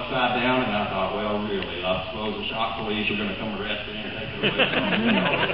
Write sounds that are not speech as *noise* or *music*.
upside down, and I thought, well, really, I suppose the shock police are going to come arrest me and take me away. *laughs*